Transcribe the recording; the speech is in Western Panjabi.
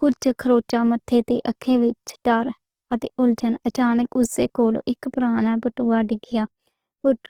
کجھ خراشاں متھے تے، اکھاں وچ ڈر تے الجھن اچانک اوس کولوں اک وڈا بٹوہ ویکھیا۔ بٹوے